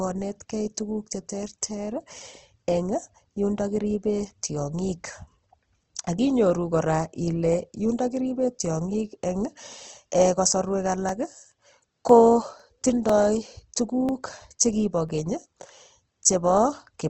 konetkei tukuuk che terter eng' yundo kiripee tiong'ik akinyoru kora ile yundo kiripee tiong'ik eng' kosorwek alak ko tindoi tukuuk chekipo keny chepo